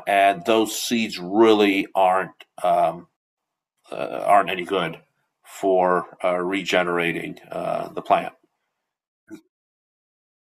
and those seeds really aren't. Um, uh, aren't any good for uh, regenerating uh, the plant.